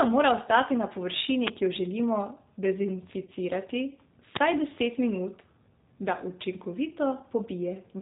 mora ostati na površini, ki jo želimo dezinficirati, vsaj deset minut, da učinkovito pobije